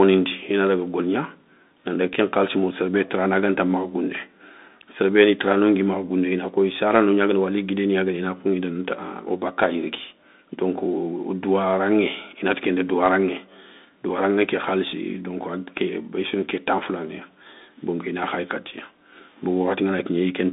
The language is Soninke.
bonindi ina daga goligna, nan daga ké nkhalssi moundi séré bé tarana ganta makha gouné, séré béni tarano ngui makha gouné i na ko i sarano gna guéni wali guidé gna guéni, i na koŋinda nanti an wo bakka yirigui, donko douwaraŋé i nati kenda douwaranŋé, douwaraŋé ké khalissi bé souna ké tan foulané ya. Donko i na khayi kati ya bon wakhati ngana kigné, iya ké